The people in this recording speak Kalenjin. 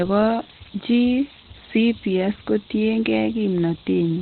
nebo GCPS kotiengei kimnotenyi